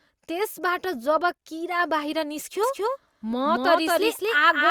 त्यसबाट जब कीरा बाहिर निस्कियो, म त रिसले आगो